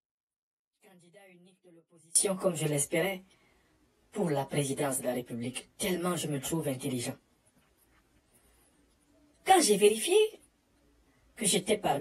l'opposition comme je l'espérais, pour la présidence de la République, tellement je me trouve intelligent. Quand j'ai vérifié que j'étais